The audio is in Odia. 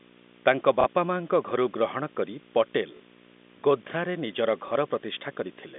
ତାଙ୍କ ବାପାମାଆଙ୍କ ଘରୁ ଗ୍ରହଣକରି ପଟେଲ୍‌ ଗୋଧ୍ରାରେ ନିଜର ଘର ପ୍ରତିଷ୍ଠା କରିଥିଲେ